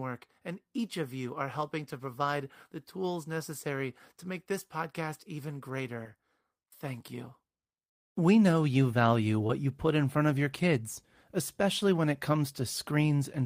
work, and each of you are helping to provide the tools necessary to make this podcast even greater. Thank you. We know you value what you put in front of your kids, especially when it comes to screens and